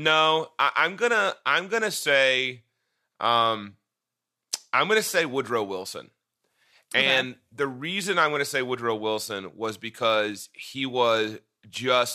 No, I, am gonna I'm gonna say, um, I'm gonna say Woodrow Wilson. Okay. And the reason I'm going to say Woodrow Wilson was because he was just